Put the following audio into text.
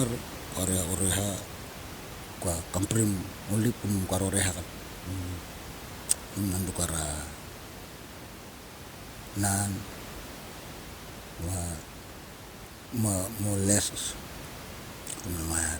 mar. Koaro reha koa kanprim ngoldeip kim koaro reha kat ei. Kun nam dok kar a nan va mo les. kum ma ngaiha